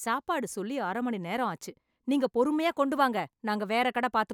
சாப்பாடு சொல்லி அரை மணி நேரம் ஆச்சு. நீங்க பொறுமையா கொண்டு வாங்க, நாங்க வேற கடை பாத்துக்குறோம்.